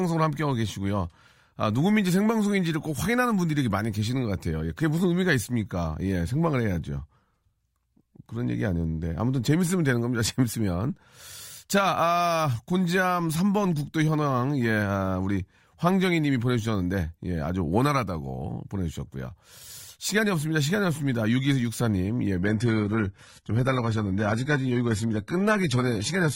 생방송으로 함께하고 계시고요. 아, 누구인지 생방송인지를 꼭 확인하는 분들이 많이 계시는 것 같아요. 예, 그게 무슨 의미가 있습니까? 예, 생방을 해야죠. 그런 얘기 아니었는데 아무튼 재밌으면 되는 겁니다. 재밌으면 자, 아, 군잠 3번 국도 현황 예, 아, 우리 황정희 님이 보내주셨는데 예, 아주 원활하다고 보내주셨고요. 시간이 없습니다. 시간이 없습니다. 6264님, 예, 멘트를 좀 해달라고 하셨는데, 아직까지 여유가 있습니다. 끝나기 전에 시간이